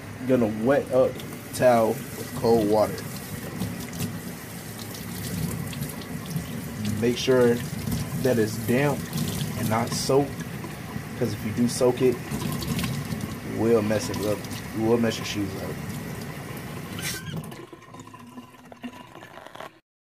gonna wet up towel with cold water. make sure that it's damp and not soaked because if you do soak it, you will mess it up. You will mess your shoes up.